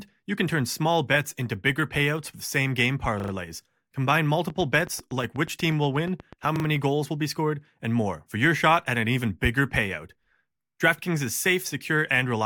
you can turn small bets into bigger payouts with same game parlays. Combine multiple bets like which team will win, how many goals will be scored, and more for your shot at an even bigger payout. DraftKings is safe, secure, and